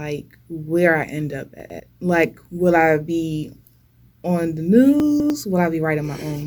like where I end up at. Like will I be on the news? Will I be writing my own